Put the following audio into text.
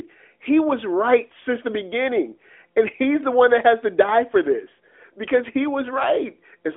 he was right since the beginning, and he's the one that has to die for this because he was right. It's